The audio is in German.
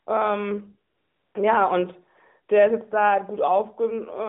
Ähm, ja, und der ist jetzt da halt gut aufge äh, in